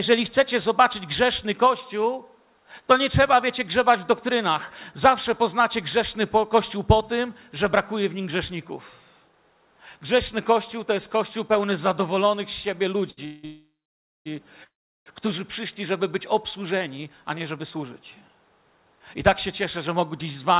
jeżeli chcecie zobaczyć grzeszny kościół, to nie trzeba, wiecie, grzebać w doktrynach. Zawsze poznacie grzeszny kościół po tym, że brakuje w nim grzeszników. Grzeszny kościół to jest kościół pełny zadowolonych z siebie ludzi, którzy przyszli, żeby być obsłużeni, a nie żeby służyć. I tak się cieszę, że mogę dziś z Wami,